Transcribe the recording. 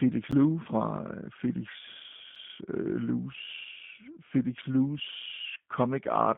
Felix Lou fra øh, Felix øh, Lou's Felix Lou's Comic Art